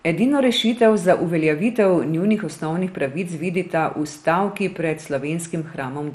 Edino rešitev za uveljavitev njunih osnovnih pravic vidita v stavki pred slovenskim hramom